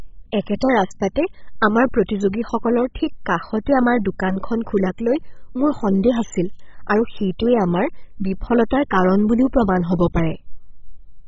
একেটা ৰাস্তাতে আমাৰ প্ৰতিযোগীসকলৰ ঠিক কাষতে আমাৰ দোকানখন খোলাকলৈ মোৰ সন্দেহ আছিল আৰু সেইটোৱেই আমাৰ বিফলতাৰ কাৰণ বুলিও প্ৰমাণ হ'ব পাৰে।